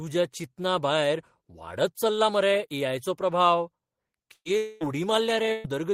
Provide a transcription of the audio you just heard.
तुज्या चिंतनाभायर वाडत चल्ला मरे ए.आय. चो प्रभाव. केदी उडी मारल्या रे